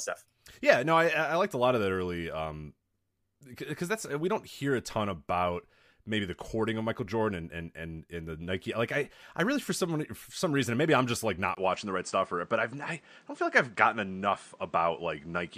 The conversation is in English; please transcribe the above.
stuff. Yeah, no, I, I liked a lot of that early um, because that's we don't hear a ton about maybe the courting of Michael Jordan and and and, the Nike. Like I, I really for some for some reason, maybe I'm just like not watching the right stuff, or but I've I don't feel like I've gotten enough about like Nike's